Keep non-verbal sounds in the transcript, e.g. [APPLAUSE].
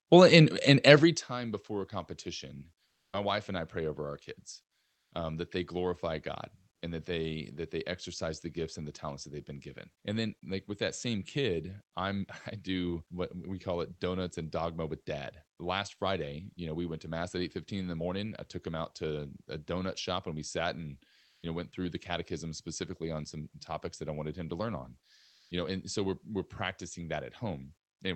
Well, and and every time before a competition, my wife and I pray over our kids um, that they glorify God and that they that they exercise the gifts and the talents that they've been given. And then like with that same kid, I'm [LAUGHS] I do what we call it donuts and dogma with dad. Last Friday, you know, we went to mass at 8:15 in the morning. I took him out to a donut shop and we sat and you know went through the catechism specifically on some topics that I wanted him to learn on. You know, and so we're we're practicing that at home anyway,